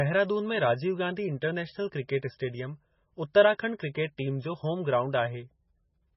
दहिरादून में Rajiv Gandhi international cricket stadium, Uttarakhand cricket team जो home ground आहे।